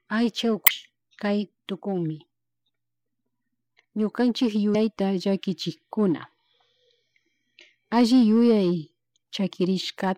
aycha kay tukunmi, ñukanchik yuyayta llakichikuna, alli yuyay chakirishkata